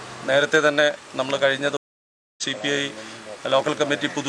നേരത്തെ തന്നെ നമ്മൾ കഴിഞ്ഞ C P I local committee